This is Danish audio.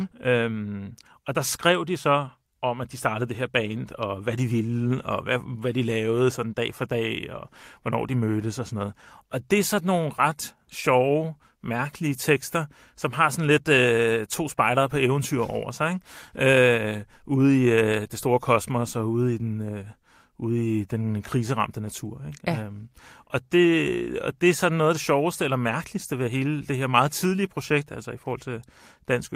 Øhm, og der skrev de så om, at de startede det her band, og hvad de ville, og hvad, hvad de lavede sådan dag for dag, og hvornår de mødtes og sådan noget. Og det er sådan nogle ret sjove, mærkelige tekster, som har sådan lidt øh, to spejdere på eventyr over sig, ikke? Øh, ude i øh, det store kosmos og ude i den... Øh, ude i den kriseramte natur. Ikke? Ja. Øhm, og, det, og det er sådan noget af det sjoveste eller mærkeligste ved hele det her meget tidlige projekt, altså i forhold til dansk